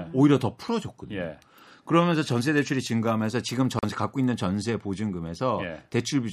예. 오히려 더 풀어줬거든요. 예. 그러면서 전세 대출이 증가하면서 지금 전세 갖고 있는 전세 보증금에서 예. 대출